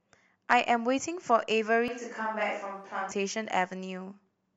I am waiting for Avery to come back from Plantation Avenue